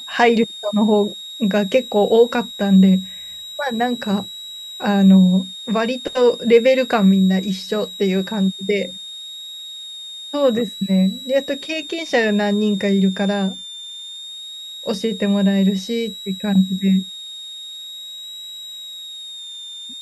入る人の方が結構多かったんで、まあなんか、あのー割とレベル感みんな一緒っていう感じで、そうですね。で、あと経験者が何人かいるから教えてもらえるしっていう感じで、